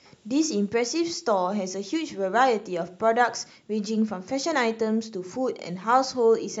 this impressive store has a huge variety of products ranging from fashion items to food and household